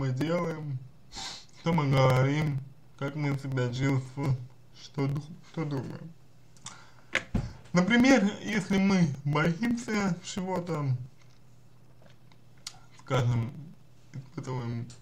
делаем, что мы говорим, как мы себя чувствуем, что, что думаем. Например, если мы боимся чего-то, в каждом испытываем